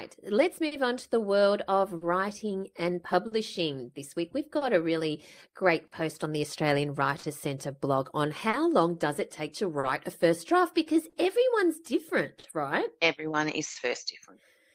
let's move on to the world of writing and publishing. This week we've got a really great post on the Australian Writers Centre blog on how long does it take to write a first draft because everyone's different, right? Everyone is first different.